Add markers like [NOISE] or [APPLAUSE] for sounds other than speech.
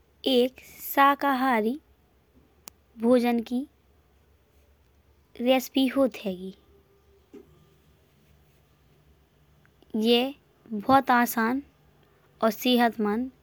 [NOISE] एक शाकाहारी भोजन की रेसिपी होत हाइन जी। जे बहुत आसान और सेहतमंद